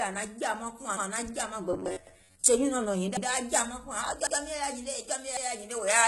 nyȧŋ ȧŋ naŋ jȧȧ maŋ kùȧŋ ȧŋ naŋ jȧȧ maŋ gbɛ̀gbɛ̀, sèè nyùnɔ̀ɔŋ nɔ̀ŋ hinie aŋ jȧȧ maŋ kùȧŋ aa jɔ̀ȧ miɔ̀ŋ yaȧ hinie, jɔ̀ȧ miɔ̀ŋ yaȧ hinie wò yaȧ